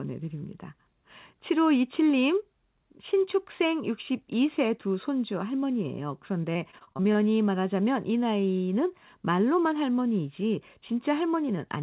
응원해드립니다. 7527님, 신축생 62세 두 손주 할머니예요. 그런데 엄연히 말하자면 이 나이는 말로만 할머니이지 진짜 할머니는